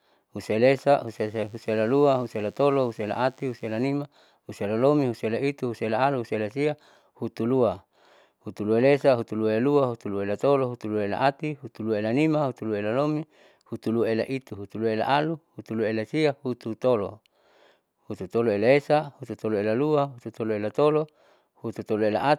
husaela esa, husaela lua, husael tolo, husaela ati, husaela nima, husaela lomi, husaela itu, husaela alu, husaela sia, hutuluaela esa, hutuluaela lua, hutuluaela tolo, hutuluaela ati, hutuluaela nima, hutuluaela lomi, hutuluaela itu, hutuluaela alu, hutuluaela sia, hutu tolo, hututoloela esa, hututoloela lua, hututoloela tolo, hututoloela